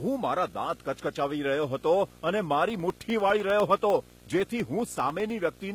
હું મારા દાંત કચકચાવી રહ્યો હતો અને મારી મુઠ્ઠી વાળી રહ્યો હતો, જેથી હું સામેની વ્યક્તિને